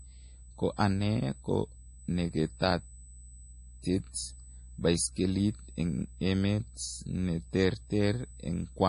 ko anee ko neketatet baiskelit en emt ne terter en